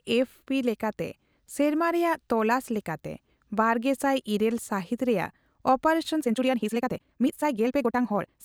AFP ᱞᱮᱠᱟᱛᱮ ᱥᱮᱨᱢᱟ ᱨᱮᱭᱟᱜ ᱛᱚᱞᱟᱥ ᱞᱮᱠᱟᱛᱮ ᱵᱟᱨᱜᱮᱥᱟᱭ ᱤᱨᱟᱹᱞ ᱥᱟᱹᱦᱤᱛ ᱨᱮᱭᱟᱜ ᱚᱯᱟᱨᱮᱥᱚᱱ ᱥᱮᱱᱪᱩᱨᱤᱭᱟᱱ ᱦᱤᱸᱥ ᱞᱮᱠᱟᱛᱮ ᱢᱤᱛᱥᱟᱭ ᱜᱮᱞᱯᱮ ᱜᱚᱴᱟᱝ ᱦᱚᱲ